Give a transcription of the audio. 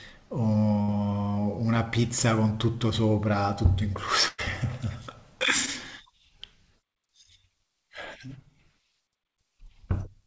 oh, una pizza con tutto sopra, tutto incluso.